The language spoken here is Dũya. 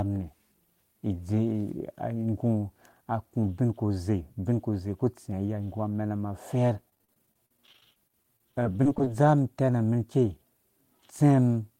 iyamum mi ngu aku ubin ku zei bin ku zei ku tsini ya mum amena mum afɛr ubin ku dza mum itɛn amɛn ikei tsɛ mum